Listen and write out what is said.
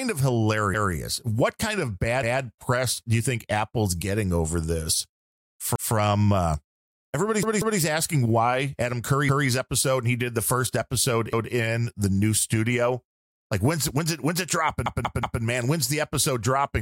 kind of hilarious. What kind of bad press do you think Apple's getting over this from uh, everybody's asking why Adam Curry's episode and he did the first episode in the new studio. Like when's it, when's it when's it dropping, man? When's the episode dropping?